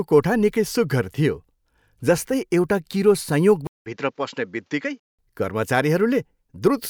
कोठा निकै सुघ्घर थियो, जस्तै एउटा किरो संयोगवश भित्र पस्ने बित्तिकै कर्मचारीहरूले द्रुत